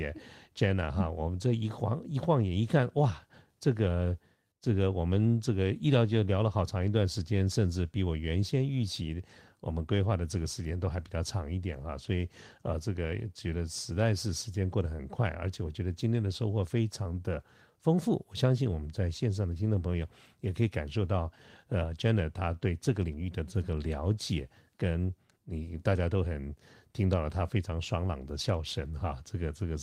Jenna 哈，我们这一晃一晃眼一看，哇，这个这个我们这个医疗就聊了好长一段时间，甚至比我原先预期。我们规划的这个时间都还比较长一点哈，所以呃，这个觉得实在是时间过得很快，而且我觉得今天的收获非常的丰富。我相信我们在线上的听众朋友也可以感受到，呃，Jenna 他对这个领域的这个了解跟。你大家都很听到了他非常爽朗的笑声哈，这个这个